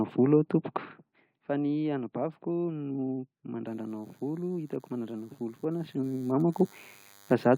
volo aho tompoko, fa ny anabaviko no mandrandrana ny volo, hitako mandrandrana volo foana, sy ny mamako fa zah